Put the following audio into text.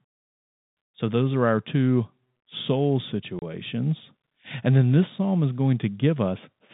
So those are our two soul situations. And then this psalm is going to give us